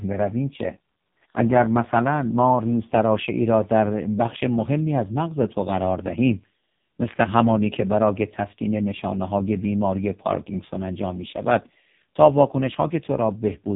برویم چه اگر مثلا ما ریز تراشه ای را در بخش مهمی از مغز تو قرار دهیم مثل همانی که برای تسکین نشانه های بیماری پارکینگسون انجام می شود تا واکنش ها تو را بهبود